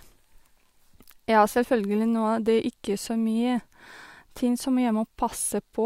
Ja, selvfølgelig, nå er det ikke så mye ting som jeg må passe på,